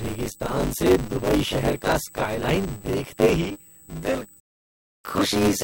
रेगिस्तान से दुबई शहर का स्कायलाइन देखते ही दिल ख़ुशी से